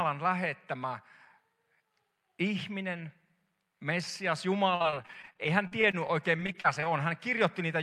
lähettämä ihminen, Messias, Jumalan. Ei hän tiennyt oikein mikä se on. Hän kirjoitti niitä